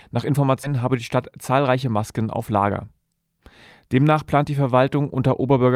Nach Informationen Online habe die Stadt zahlreiche Masken auf Lager. Demnach plant die Verwaltung unter